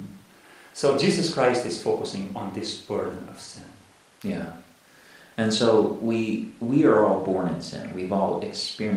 so Jesus Christ is focusing on this burden of sin. Yeah. And so we we are all born in sin. We've all experienced